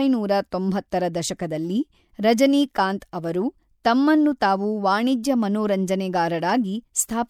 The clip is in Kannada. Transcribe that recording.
ಒಂಬೈನೂರ ತೊಂಬತ್ತರ ದಶಕದಲ್ಲಿ ರಜನಿಕಾಂತ್ ಅವರು ತಮ್ಮನ್ನು ತಾವು ವಾಣಿಜ್ಯ ಮನೋರಂಜನೆಗಾರರಾಗಿ